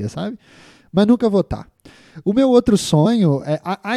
sabe? Mas nunca vou estar. Tá. O meu outro sonho é. Ah,